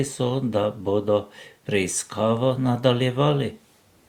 so, da bodo preiskavo nadaljevali.